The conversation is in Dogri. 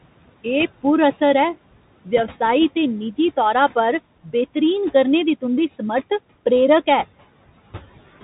एह् पुर असर ऐ। व्यवसाई ते निजी तौरा पर बेहतरीन करने दी तुं'दी समर्थ प्रेरक ऐ।